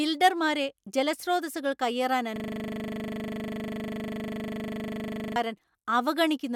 ബിൽഡർമാരെ ജലസ്രോതസ്സുകൾ കയ്യേറാൻ രാഷ്ട്രീയക്കാരൻ അവഗണിക്കുന്നത്